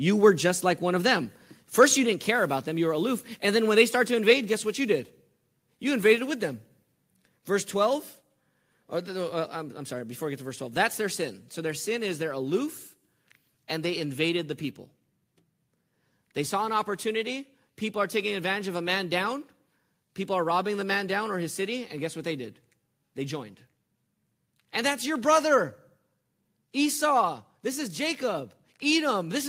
you were just like one of them, First, you didn't care about them, you were aloof. And then when they start to invade, guess what you did? You invaded with them. Verse 12, or, uh, I'm, I'm sorry, before I get to verse 12, that's their sin. So their sin is they're aloof and they invaded the people. They saw an opportunity. People are taking advantage of a man down. People are robbing the man down or his city. And guess what they did? They joined. And that's your brother, Esau. This is Jacob, Edom. This